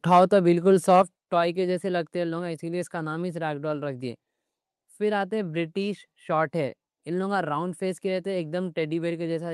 اٹھاؤ تو بلکل سافٹ ٹوئی کے جیسے لگتے ان لوگا، اسی لئے اُس کا نام ریگ ڈال رکھ دیے۔ پھر آتے برٹش شارٹ ہیئر، ان لوگا راؤنڈ فیس کے رہتے، اگدم ٹیڈی بیئر کے جیسا